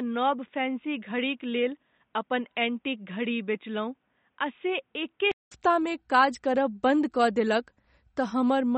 नब फैन्सी घड़ीक लेल, अपन ऐन्टीक घड़ी बेचलहुँ आ से एके हप्तामे काज करब बन्द कऽ देलक तँ हमर